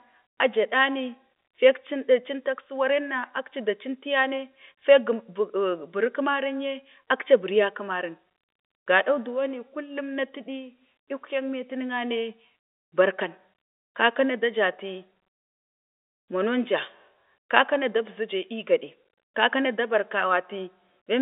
a jaa ɗanii fekcin teksu warenma cintal akci da cintiya nee, fek gem burk, kəmar ye akci da bariya kəmnarin, ga ɗo duwo ni kullum na tiɗi əkjlakmiyitinane, barka kakana da jati wunin ja, kakana dapz ga iigaɗi, kakan da berkawati